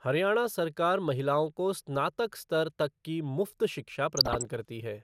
हरियाणा सरकार महिलाओं को स्नातक स्तर तक की मुफ़्त शिक्षा प्रदान करती है।